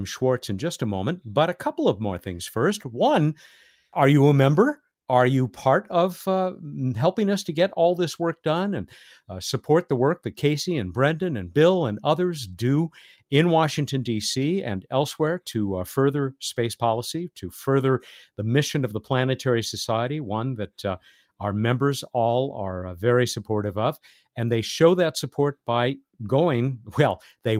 Schwartz, in just a moment. But a couple of more things first. One, are you a member? are you part of uh, helping us to get all this work done and uh, support the work that Casey and Brendan and Bill and others do in Washington, D.C. and elsewhere to uh, further space policy, to further the mission of the Planetary Society, one that uh, our members all are uh, very supportive of. And they show that support by going, well, they